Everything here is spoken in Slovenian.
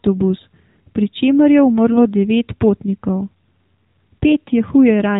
avtobus, pri čemer je umrlo devet potnikov, pet je huje